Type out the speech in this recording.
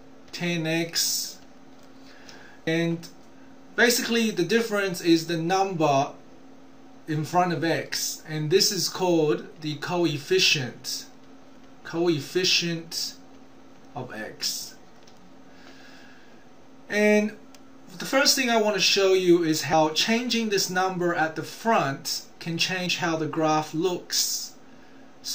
10x and basically the difference is the number in front of x and this is called the coefficient coefficient of x. And the first thing I want to show you is how changing this number at the front can change how the graph looks.